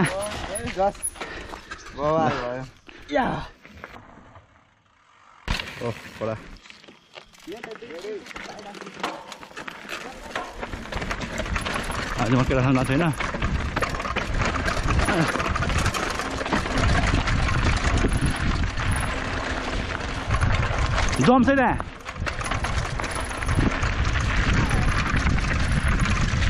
Gus. Boa, boa. Yeah. Oh, bora. आज मक्के रहना छैन जम्छ त ् य ह ा